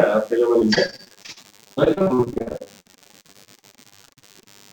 es que yo me lo invento. Todo esto funciona.